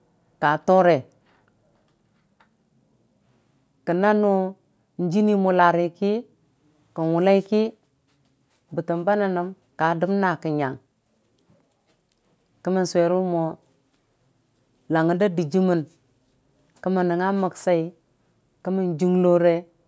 ka tore kə nənʊ jonni mularəki kənwʊlai ki bətəm ba nən nəm ka dəm naa kə nyang kə mon suwe re mo langngər da dɨjɨɨmən kəmən nəngnga məksai, kəmmən dunglorei